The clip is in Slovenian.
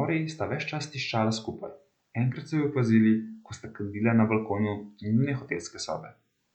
sta ves čas tiščala skupaj, enkrat so ju opazili, ko sta kadila na balkonu njune hotelske sobe.